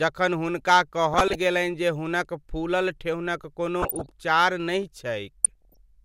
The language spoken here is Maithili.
जखन हुनका कहल गेलनि जे हुनक फूलल ठेहुनक कोनो उपचार नहि छैक।